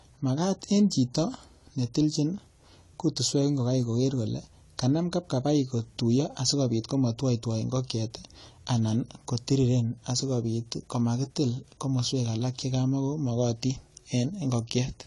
kutusweek kwak simaam maiik yaaame anan koyalagu maiik